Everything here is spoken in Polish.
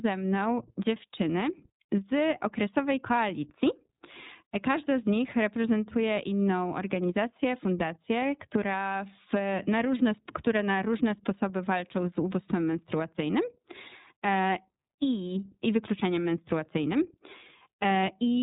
ze mną dziewczyny z okresowej koalicji. E, każda z nich reprezentuje inną organizację, fundację, która w, na różne, które na różne sposoby walczą z ubóstwem menstruacyjnym e, i, i wykluczeniem menstruacyjnym. I